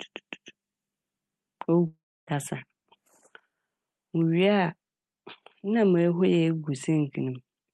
ohur ankasa a. Mewie na mehuei egu "sink" ne m'.